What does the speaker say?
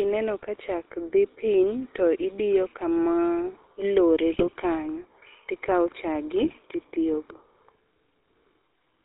ineno ka chak dhi piny to idiyo kama ilorego kanyo tikawo chagi titiyogo.